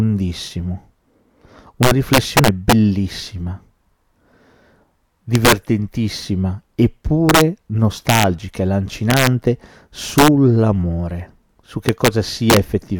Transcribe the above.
profondissimo. Una riflessione bellissima divertentissima, eppure nostalgica e lancinante sull'amore, su che cosa sia effettivamente